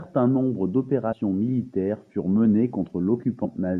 certain nombre d'opérations militaires furent menées contre l'occupant